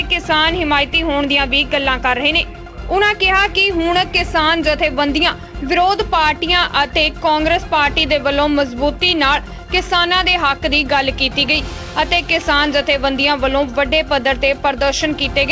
ਕਿਸਾਨ ਹਿਮਾਇਤੀ ਹੋਣ ਦੀਆਂ ਵੀ ਗੱਲਾਂ ਕਰ ਰਹੇ ਨੇ ਉਹਨਾਂ ਕਿਹਾ ਕਿ ਹੁਣ ਕਿਸਾਨ ਜਥੇਬੰਦੀਆਂ ਵਿਰੋਧ ਪਾਰਟੀਆਂ ਅਤੇ ਕਾਂਗਰਸ ਪਾਰਟੀ ਦੇ ਵੱਲੋਂ ਮਜ਼ਬੂਤੀ ਨਾਲ ਕਿਸਾਨਾਂ ਦੇ ਹੱਕ ਦੀ ਗੱਲ ਕੀਤੀ ਗਈ ਅਤੇ ਕਿਸਾਨ ਜਥੇਬੰਦੀਆਂ ਵੱਲੋਂ ਵੱਡੇ ਪੱਧਰ ਤੇ ਪ੍ਰਦਰਸ਼ਨ ਕੀਤੇ